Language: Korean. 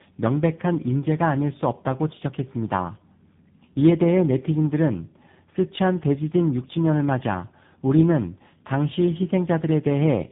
명백한 인재가 아닐 수 없다고 지적했습니다. 이에 대해 네티즌들은 스촨 대지진 6주년을 맞아 우리는 당시 희생자들에 대해